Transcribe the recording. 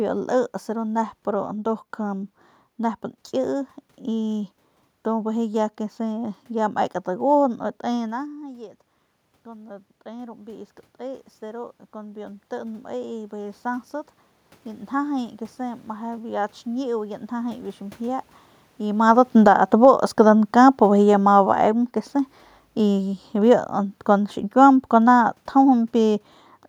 Biu liits ru nep ru nduk nep nkii y tu ya kese ya mekan dagujun bijiy te najayit te kun biu nme skatis de ru y kun biu nti nmee y kese sasat y njajay y biu ast xiñiu kese njajay biu ximjia y amadat ast busk nda nkap bijiy ama beung kese y xiñkiuamp kuna tjujuñp